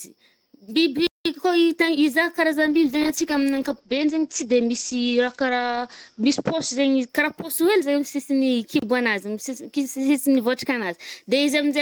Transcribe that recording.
izy. Biby kôa ita- hizaha karazam-biby zaigny antsika amin’ny ankapobeny zaigny tsy de misy raha karaha misy paosy zaigny izy, karaha paosy hely zay sisin’ny kibo anazy, sisin’ny ki-sisiny- sisin’ny vôtrika anazy. De izy am'jay